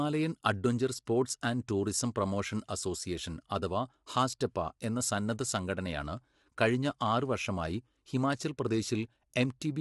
Himalayan adventure sports and tourism promotion association അഥവാ HASTPA എന്ന സന്നദ്ധ സംഘടനയാണ് കഴിഞ്ഞ ആറു വർഷമായി ഹിമാചൽ പ്രദേശിൽ എംടിബി